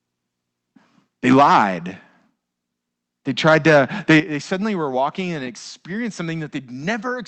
They lied. They tried to, they, they suddenly were walking and experienced something that they'd never